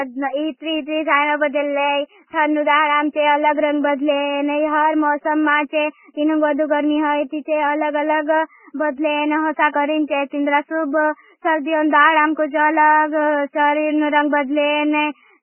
इत्री इत्री साथ में बदल ले। थडनु दाहडाम चे अलग रंग बदले, ने हर मोसम मां चे तिनंग वद्धु गर्मी होई। ती चे अलग अलग बदले, ने हसा करें चे। तिंद्रा सुब, सर्दियों दाहडाम कुछ अलग, सर्दियों दाहडाम कुछ अलग बदले। ने हर मोसम मां चे तिंद्रा सुब,